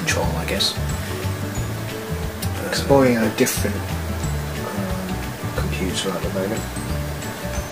control I guess. Exploring a different um, computer at the moment.